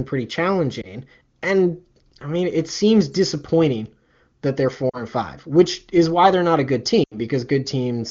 pretty challenging. And I mean, it seems disappointing that they're four and five, which is why they're not a good team because good teams